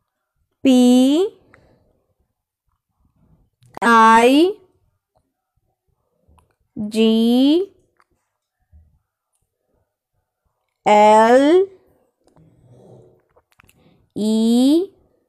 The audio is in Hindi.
P I G L E